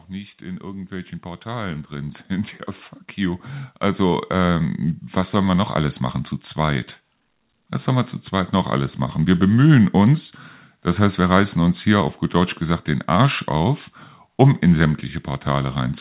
nicht in irgendwelchen Portalen drin sind. Ja, fuck you. Also, ähm, was soll man noch alles machen zu zweit? Was soll man zu zweit noch alles machen? Wir bemühen uns, das heißt, wir reißen uns hier auf gut Deutsch gesagt den Arsch auf, um in sämtliche Portale